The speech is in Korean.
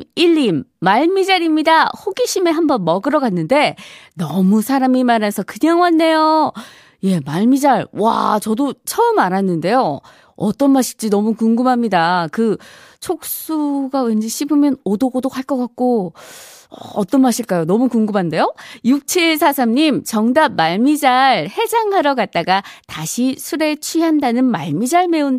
말미잘입니다. 호기심에 한번 먹으러 갔는데 너무 사람이 많아서 그냥 왔네요. 예, 말미잘. 와, 저도 처음 알았는데요. 어떤 맛일지 너무 궁금합니다. 그 촉수가 왠지 씹으면 오독오독 할 것 같고, 어떤 맛일까요? 너무 궁금한데요? 6743님, 정답 말미잘 해장하러 갔다가 다시 술에 취한다는 말미잘